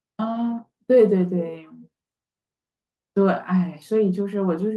啊，对对对对，哎，所以就是我就是